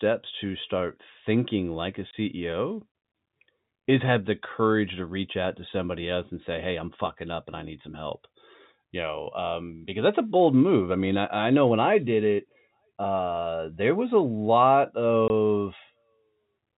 steps to start thinking like a CEO is have the courage to reach out to somebody else and say, "Hey, I'm fucking up and I need some help." You know, um, because that's a bold move. I mean, I, I know when I did it, uh, there was a lot of